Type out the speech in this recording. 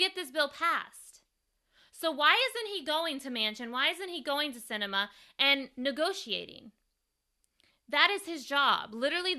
get this bill passed. So, why isn't he going to Manchin? Why isn't he going to Sinema and negotiating? That is his job. Literally,